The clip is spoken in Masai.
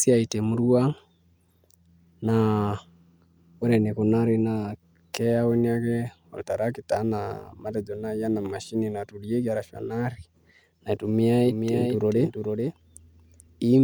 siai temurua ang' naa ore enikunari naa keyauni ake oltarakita ashu ena mashini naturieki naitumiai tenturore